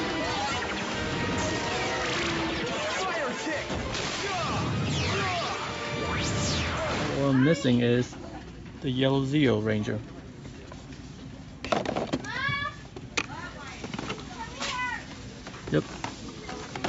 still missing is the yellow Zeo Ranger. Yep.